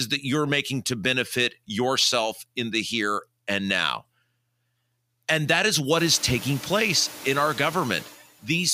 that you're making to benefit yourself in the here and now and that is what is taking place in our government these